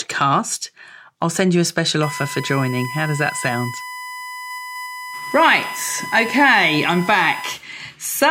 podcast, I'll send you a special offer for joining. How does that sound? Right, okay, I'm back.